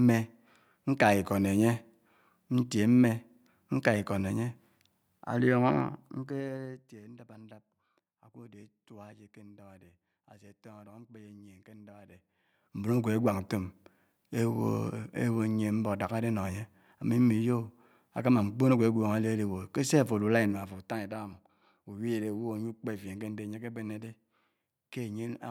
nkàghá ikò mmè ányè, áliòngò nké tie, ndàpà ndàp ágwó ádé átuá áyed ké ndáp ádé ásè tongò èdòng ámkpèyè nyèn kè ndàp ádè, mbòn. ágwò èwàk ntom, èbò ébó nyèn mbòk dákádé nó ányé ámi mbò iyò ó, ákèmà mkpón ágwò ègwòngò éli èligwò kè sè à fò àlulá inuá àfò utàng idàhà m uwièlè ugwò ányé kpè fien kè ndé ányé kè bèn ádi kè ányé